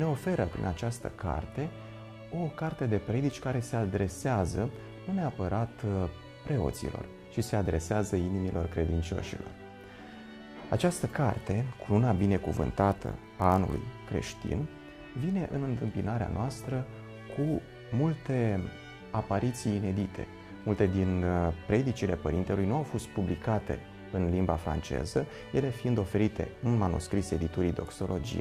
oferă prin această carte o carte de predici care se adresează nu neapărat uh, preoților, ci se adresează inimilor credincioșilor. Această carte, cu luna binecuvântată a anului creștin, vine în întâmpinarea noastră cu multe apariții inedite. Multe din uh, predicile Părintelui nu au fost publicate în limba franceză, ele fiind oferite în manuscris editurii Doxologia